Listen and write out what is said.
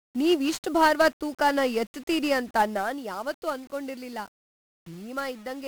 ನೀವ್ ಇಷ್ಟ್ ಭಾರವಾದ್ ತೂಕನ ಎತ್ತುತೀರಿ ಅಂತ ನಾನ್ ಯಾವತ್ತೂ ಅನ್ಕೊಂಡಿರ್ಲಿಲ್ಲ, ಭೀಮ ಇದ್ದಂಗೆ